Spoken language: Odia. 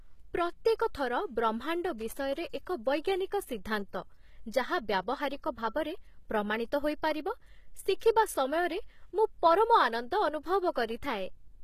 ପ୍ରତ୍ୟେକ ଥର ବ୍ରହ୍ମାଣ୍ଡ ବିଷୟରେ ଏକ ବୈଜ୍ଞାନିକ ସିଦ୍ଧାନ୍ତ, ଯାହା ବ୍ୟାବହାରିକ ଭାବରେ ପ୍ରମାଣିତ ହୋଇପାରିବ, ଶିଖିବା ସମୟରେ ମୁଁ ପରମ ଆନନ୍ଦ ଅନୁଭବ କରିଥାଏ।